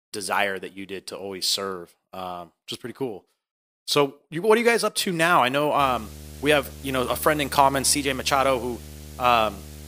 desire that you did to always serve, um, which is pretty cool. So you, what are you guys up to now? I know um, we have you know a friend in common, CJ Machado, who um,